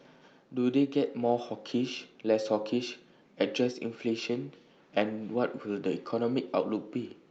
do they get more hawkish less hawkish address inflation and what will the economic outlook be